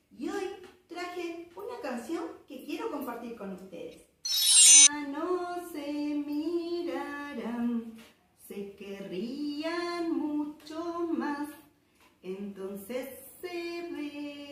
Y hoy traje una canción que quiero compartir con ustedes. Ya no se mirarán, se querrían mucho más, entonces